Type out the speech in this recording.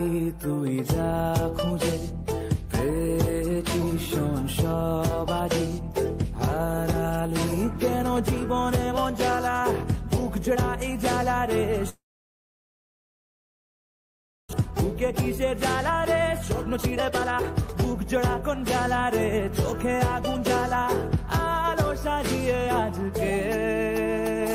তুই যা খুঁজে পেয়েছিস সব আজি হারালি কেন জীবনে মন জ্বালা বুক জড়া এই জ্বালা রে বুকে কিসে জ্বালা রে স্বপ্ন ছিঁড়ে পালা বুক জোড়া কোন জ্বালা রে চোখে আগুন জ্বালা আলো সাজিয়ে আজকে